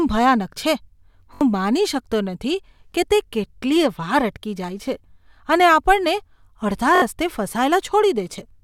ભયાનક છે! હું માની શકતો નથી કે તે કેટલીય વાર અટકી જાય છે અને આપણને અડધા રસ્તે ફસાયેલા છોડી દે છે.